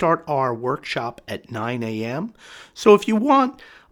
start our workshop at 9 a.m. So if you want,